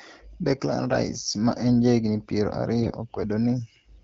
Declan Rice, ma en jahigni piero ariyo, okwedo ni